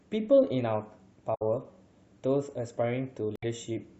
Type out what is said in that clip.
people in our power those aspiring to leadership